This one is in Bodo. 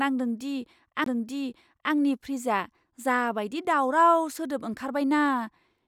दि आंनि फ्रिजआ जाबादि दावराव सोदोब ओंखारबाय ना,